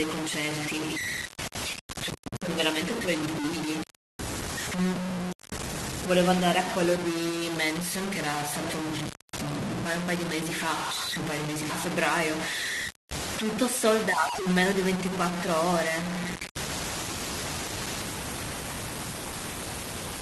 dei concerti, cioè, sono veramente proibitivi. Mm. Volevo andare a quello di Manson, che era stato un, un paio, un paio di mesi fa, cioè, sì, un paio di mesi, a febbraio. Tutto soldato in meno di 24 ore.